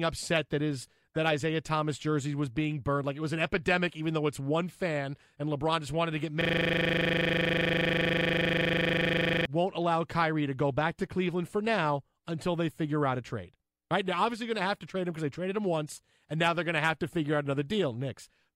upset that his that Isaiah Thomas jersey was being burned like it was an epidemic even though it's one fan and LeBron just wanted to get mad won't allow Kyrie to go back to Cleveland for now until they figure out a trade. Right? Now obviously going to have to trade him because they traded him once and now they're going to have to figure out another deal, Knicks.